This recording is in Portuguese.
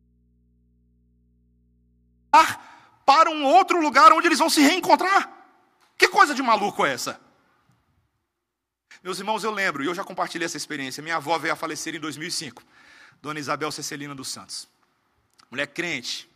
como lugar para um outro lugar onde eles vão se reencontrar. Que coisa de maluco é essa? Meus irmãos, eu lembro, e eu já compartilhei essa experiência. Minha avó veio a falecer em 2005, Dona Isabel Cecelina dos Santos. Mulher crente,